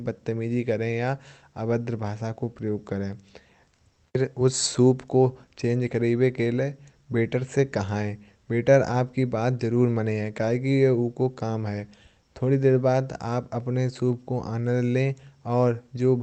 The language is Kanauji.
बदतमीजी करें। या अभद्र भाषा का प्रयोग करें फिर उस सूप को चेंज करने के लिए वेटर से कहें। वेटर आपकी बात ज़रूर मानेंगे क्यूंकि यह उनका काम है। थोड़ी देर बाद आप अपने सूप का आनंद लें और जो